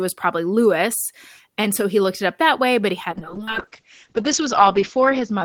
was probably Lewis. And so he looked it up that way, but he had no luck. But this was all before his mother